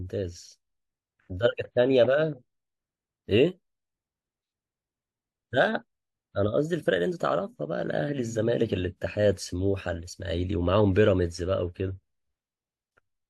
الممتاز الدرجه التانيه بقى ايه لا انا قصدي الفرق اللي انت تعرفها بقى الاهلي الزمالك الاتحاد سموحه الاسماعيلي ومعاهم بيراميدز بقى وكده